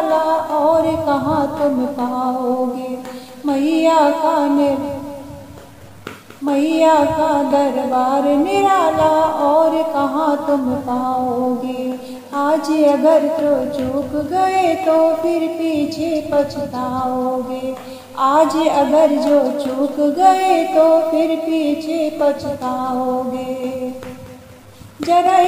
और कहाँ तुम पाओगे मैया का निर मैया का दरबार निराला और कहाँ तुम पाओगे आज अगर तो चूक गए तो फिर पीछे पछताओगे आज अगर जो चूक गए तो फिर पीछे पछताओगे जरा